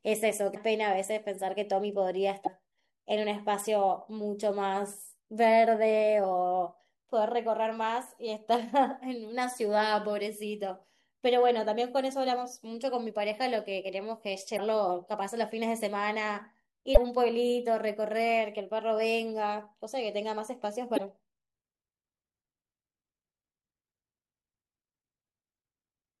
es eso, da pena a veces pensar que Tommy podría estar en un espacio mucho más verde o poder recorrer más y estar en una ciudad, pobrecito. Pero bueno, también con eso hablamos mucho con mi pareja, lo que queremos que es llevarlo capaz a los fines de semana ir algún pueblito, recorrer, que el perro venga, cosa que tenga más espacios ver.